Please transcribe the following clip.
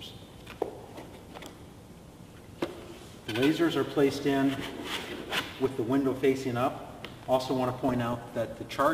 The Lasers are placed in with the window facing up. Also want to point out that the charging